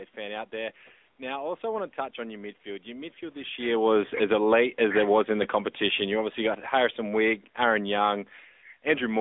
fan out there. Now, I also want to touch on your midfield. Your midfield this year was as elite as there was in the competition. You obviously got Harrison Wigg, Aaron Young, Andrew